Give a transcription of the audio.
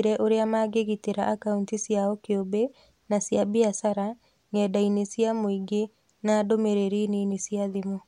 ũrĩa mangĩgitĩra akaunti ciao kĩũmbe na cia biacara ng'enda-inĩ cia mũingĩ na ndũmĩrĩri nini cia thimũ